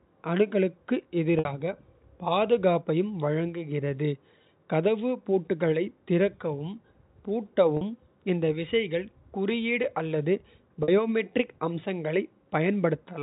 அணுகலுக்கு எதிராக பாதுகாப்பையும். வழங்குகிறது கதவு பூட்டுகளைத் திறக்கவும் பூட்டவும். இந்த விசைகள் குறியீடு அல்லது பயோமெட்ரிக். அம்சங்களைப் பயன்படுத்தலாம்.